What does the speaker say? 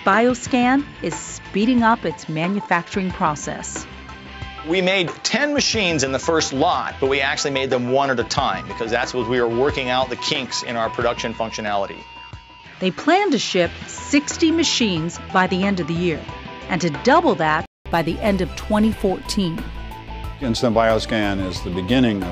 Bioscan is speeding up its manufacturing process. We made 10 machines in the first lot, but we actually made them one at a time because that's what we were working out the kinks in our production functionality. They plan to ship 60 machines by the end of the year and to double that by the end of 2014. Instant Bioscan is the beginning of